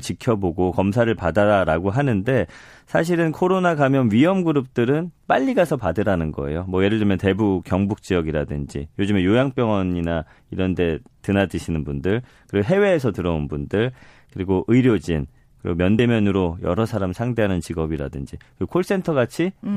지켜보고 검사를 받아라라고 하는데 사실은 코로나 감염 위험 그룹들은 빨리 가서 받으라는 거예요. 뭐 예를 들면 대구 경북 지역이라든지 요즘에 요양병원이나 이런 데 드나드시는 분들 그리고 해외에서 들어온 분들 그리고 의료진 그리고 면대면으로 여러 사람 상대하는 직업이라든지 콜센터 같이 음.